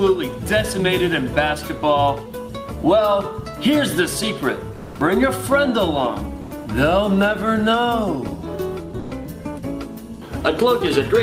decimated in basketball? Well, here's the secret. Bring a friend along. They'll never know. A cloak is a great